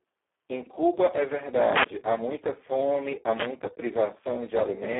em Cuba é verdade, há muita fome, há muita privação de alimentos,